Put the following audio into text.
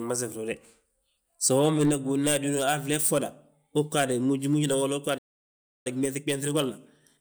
fmasi frude, so umida gúudna a dúniyaa wo han flee ffoda, uu ggaadi mmúj, uu ggaade gɓenŧi golla,